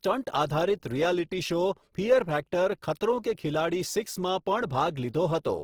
Stunt આધારિત reality show 'fear factor Khatron ke Khiladi six' માં પણ ભાગ લીધો હતો.